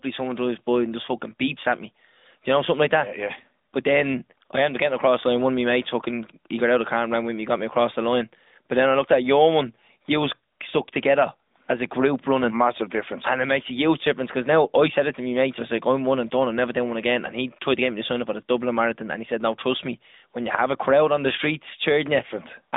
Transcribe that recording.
someone drives by and just fucking beeps at me. Do you know something like that? Yeah. yeah. But then I ended up getting across the line. One of my mates fucking he got out of the car and ran with me, got me across the line. But then I looked at your one. You was stuck together as a group running. Massive difference. And it makes a huge difference because now I said it to my mates. I was like, I'm one and done. I'm never doing one again. And he tried to get me to sign up for the Dublin Marathon. And he said, now trust me, when you have a crowd on the streets cheering you different.